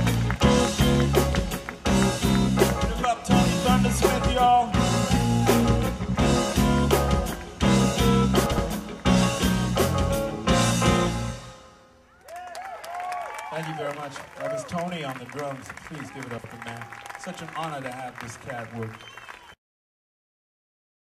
Thank you very much. That was Tony on the drums. Please give it up for Matt. Such an honor to have this cat with.